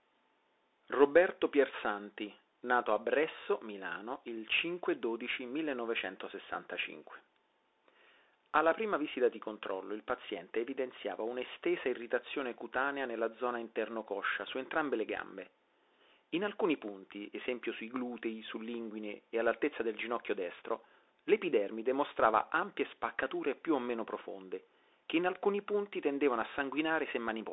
Roberto Piersanti, nato a Bresso, Milano, il 5-12-1965. Alla prima visita di controllo il paziente evidenziava un'estesa irritazione cutanea nella zona interno-coscia su entrambe le gambe. In alcuni punti, esempio sui glutei, sull'inguine e all'altezza del ginocchio destro, l'epidermide mostrava ampie spaccature più o meno profonde, che in alcuni punti tendevano a sanguinare se